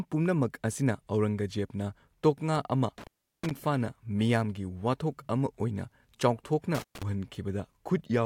ꯄꯨꯝꯅꯃꯛ ꯑꯁꯤꯅ ꯑꯧꯔꯪꯒꯖꯦꯕꯅ ꯇꯣꯛꯉꯥ ꯑꯃ ꯐꯥꯅ ꯃꯤꯌꯥꯝꯒꯤ ꯋꯥꯊꯣꯛ ꯑꯃ ꯑꯣꯏꯅ ꯆꯥꯎꯊꯣꯛꯅ ꯎꯍꯟꯈꯤꯕꯗ ꯈꯨꯠ